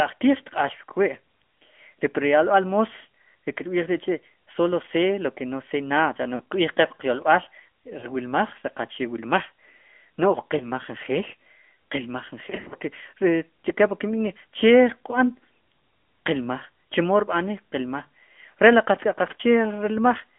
ajtiij xtq'aax pur wi' ri pri ryolb'al moos ri kirb'iij ri chi' solo ce lo que no se nada no'j qb'iij qe puq yolb'al wilmaj ri qache wilmaj no'j qilmaj njeel qilmaj injeel porke ri kopli kinb'iij ink'i che qb'an qilmaj chemo rb'anik qilmaj re li qatz qaqchee rilmaj